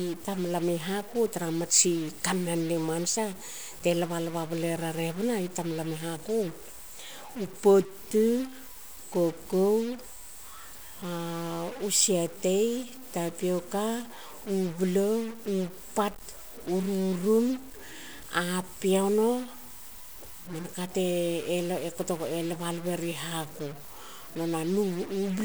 tamlam i haku tra matsi kannan ni mansa te lba- lba blera rebna i tamlam i haku. u pot tu. kokou. a u siatei. tapioka. u blo. u pat. u rurun. a piono manka te lba lberi haku nu